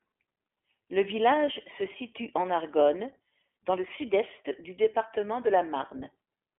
Le village se situe en Argonne, dans le sud-est du département de la Marne.